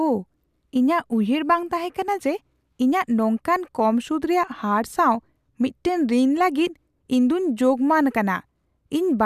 ᱩᱦ ! ᱤᱧᱟᱜ ᱩᱭᱦᱟᱹᱨ ᱵᱟᱝ ᱛᱟᱦᱮᱠᱟᱱᱟ ᱡᱮ ᱤᱧᱟᱜ ᱱᱚᱝᱠᱟᱱ ᱠᱚᱢ ᱥᱩᱫ ᱨᱮᱭᱟᱜ ᱦᱟᱨ ᱥᱟᱣ ᱢᱤᱫᱴᱟᱝ ᱨᱤᱱ ᱞᱟᱹᱜᱤᱫ ᱤᱧ ᱫᱚᱧ ᱡᱳᱜ ᱢᱟᱱ ᱠᱟᱱᱟ ᱾ ᱤᱧ